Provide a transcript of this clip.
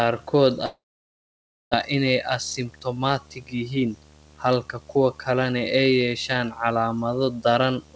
qaarkood inay asymptomatic yihiin halka kuwa kalena ay yeeshaan calaamado daran